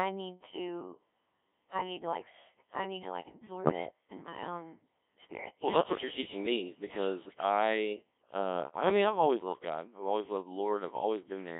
I need to, I need to like I need to like absorb it in my own spirit. Well, know? that's what you're teaching me because I uh, I mean, I've always loved God. I've always loved the Lord. I've always been there.